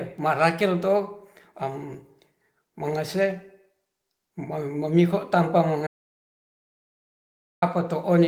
marakel to mengese mengiho tampa mengese apato oni